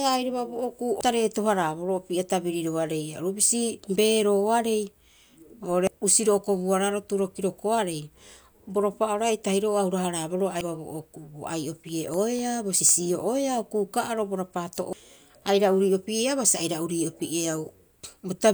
airaba bo okuu, pita reeto- haraaboro opii'a tabiriroarei. Oru bisi beerooarei, oo'ore usiro'o kobuaraaro twelve o clock, boropa'oo roga'a eitahiro'oo a hura- haraaboro airaba bo okuu, bo ai opi'e'oeaa, bo sisii'o'oeaa okuu ka'aro bo rapaato'oeaa. Aira urii'opi'eabaa sa aira urii'opi'eau, bo